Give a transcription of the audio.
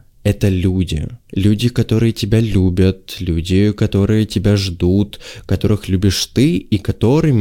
это люди. Люди, которые тебя любят, люди, которые тебя ждут, которых любишь ты и которыми